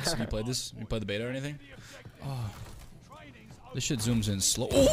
Have you played this? You played the beta or anything? Oh. This shit zooms in slow.